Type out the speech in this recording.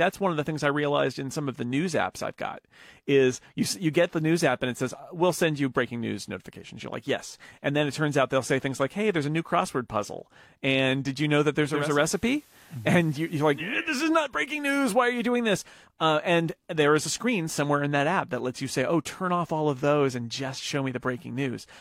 that's one of the things I realized in some of the news apps I've got is you you get the news app and it says, uh, "We'll send you breaking news notifications." You're like, "Yes." And then it turns out they'll say things like, "Hey, there's a new crossword puzzle." And did you know that there's a recipe? Mm-hmm. And you, are like, "This is not breaking news. Why are you doing this?" Uh, and there is a screen somewhere in that app that lets you say, oh, turn off all of those and just show me the breaking news.